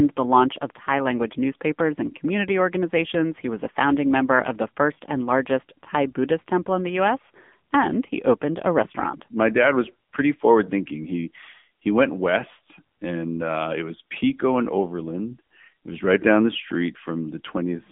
the launch of Thai language newspapers and community organizations. He was a founding member of the first and largest Thai Buddhist temple in the US, and he opened a restaurant. My dad was pretty forward thinking. He he went west, and uh, it was Pico and Overland. It was right down the street from the 20th